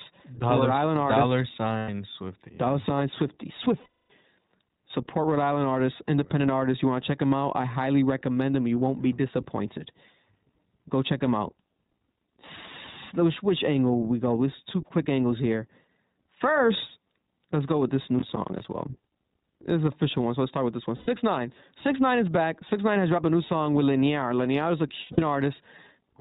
Dollar, Rhode Island artist. Dollar sign Swifty. Yeah. Dollar sign Swifty. Swifty. Support Rhode Island artists, independent artists. You want to check them out? I highly recommend them. You won't be disappointed. Go check them out. Which, which angle we go? There's two quick angles here. First, let's go with this new song as well. This is official one, so let's start with this one. Six Nine. Six Nine is back. Six Nine has dropped a new song with Lenier. Lenier is a Cuban artist,